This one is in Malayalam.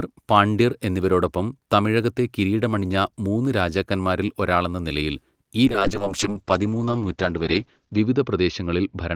, പാണ്ഡ്യർ എന്നിവരോടൊപ്പം തമിഴകത്തെ കിരീടമണിഞ്ഞ മൂന്ന് രാജാക്കന്മാരിൽ ഒരാളെന്ന നിലയിൽ, ഈ രാജവംശം പതിമൂന്നാം നൂറ്റാണ്ട് വരെ വിവിധ പ്രദേശങ്ങളിൽ ഭരണം